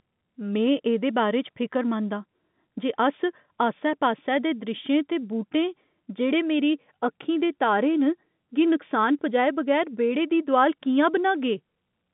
में एह्दे बारे च फिकरमंद आं जे अस आस्से पास्से दे द्रिश्शें ते बूह्टें, जेह्ड़े मेरी अक्खीं दे तारे न, गी नुकसान पजाए बगैर बेह्ड़े दी दोआल कि'यां बनागे।